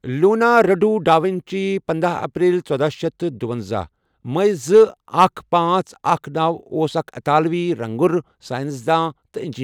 Leonardo da Vinci پندہ April ژٔداہ شیتھ تہٕ دُۄنزہ میے زٕ اکھَ پأنژھ اکھَ نوَ اوس اَکھ اِطٲلوی رَنٛگُر، ساینَسدان، تہٕ